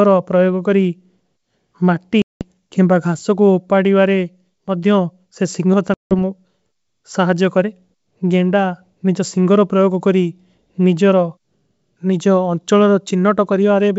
ପ୍ରଯୋଗୋ କରୀ ମାଟୀ କେମବା ଘାସୋ କୋ ଉପାଡୀ ଵାରେ। ମଧ୍ଯୋଂ ସେ ସିଂଗରୋ ତଂକରୋ ସାଜେ କରେଂ ଗେଂଡା ନିଜଵ। ସିଂଗରୋ ପ୍ରଯୋଗୋ କରୀ ନିଜଵ ନାକା ଉପରିତିଵ